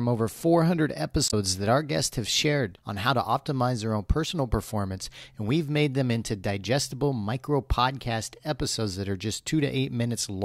over 400 episodes that our guests have shared on how to optimize their own personal performance, and we've made them into digestible micro podcast episodes that are just two to eight minutes